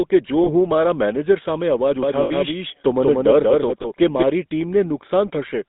કે જો હું મારા મેનેજર સામે અવાજ ઉઠાવીશ, તો મને ડર હતો કે મારી ટીમને નુકસાન થશે,